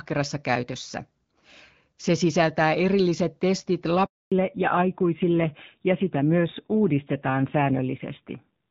ahkerassa käytössä – se sisältää erilliset testit lapsille ja aikuisille ja sitä myös uudistetaan säännöllisesti.